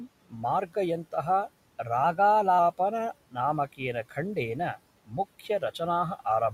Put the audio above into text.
मार्गयन्तः रागालापननामकेन खण्डेन मुख्यरचनाः